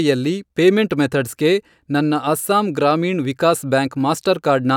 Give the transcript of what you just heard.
payment ಮೆಥಡ್ಸ್ಗೆ ನನ್ನ Assam Gramin Vikas bank ಮಾಸ್ಟರ್ಕಾರ್ಡ್ನ